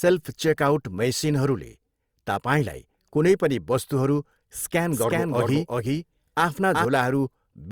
self checkout मेसिनहरूले तपाईँलाई कुनै पनि वस्तुहरू स्क्यान गर्नुअघि आफ्ना झोलाहरू